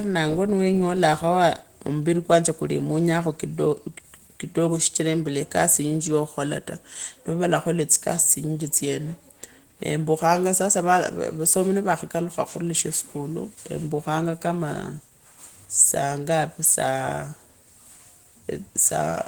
nangwa niwaenyolekhoo ombiri khwanje kulemunyaakho kidogo kidogo shichira embula ekasi inyinji ya khukholata, nnivo valakhola tsikasi tsinyinji tsyene mbukhanga sasa vana vasomi nivakhalukha khurula sheskulu, embukhanga kamaa saa ngapi saa saa